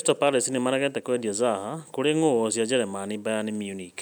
Palace nĩmaregete kwendia Zaha kũrĩ ng’ũũ cia Jerumani Bayern Munich